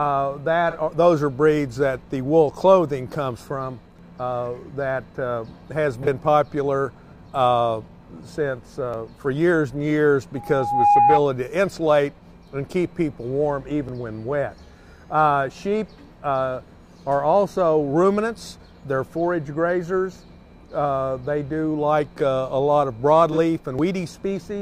Uh, that those are breeds that the wool clothing comes from. Uh, that has been popular since for years and years because of its ability to insulate and keep people warm even when wet. Uh, sheep uh, are also ruminants. They're forage grazers. Uh, they do like a lot of broadleaf and weedy species